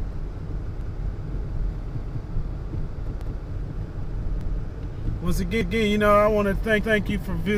Once again, you know, I want to thank you for